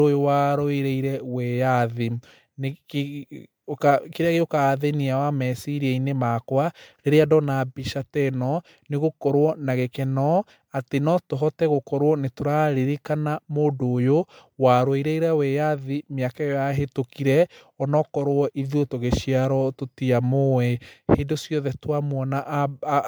ũyũ warũĩrĩire wĩyathi. Kĩrĩa gĩũkaga thĩiniĩ wa meciria-inĩ makwa, rĩrĩa ndona mbica ta ĩno, nĩ gũkorwo na gĩkeno atĩ tũhote gũkorwo nĩ tũraririkana mũndũ ũyũ, warũĩrĩire wĩyathi mĩaka ĩyo yahĩtũkire, onokorwo ithuĩ tũgĩciarwo tũtiamũĩ. Hĩndĩ ciothe twamuona